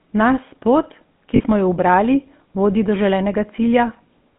Nas pot, ki smo jo ubrali, vodi do želenega cilja?